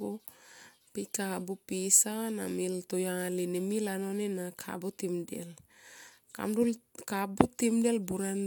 go, pi kabu pisa nemil toyali, ne mil anon ena kabu tim mdel buren